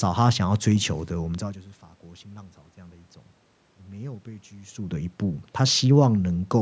少他想要追求的，我们知道就是法国新浪潮这样的一种没有被拘束的一部。他希望能够